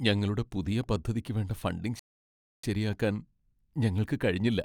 ഞങ്ങളുടെ പുതിയ പദ്ധതിക്ക് വേണ്ട ഫണ്ടിങ് ശരിയാക്കാൻ ഞങ്ങൾക്ക് കഴിഞ്ഞില്ല.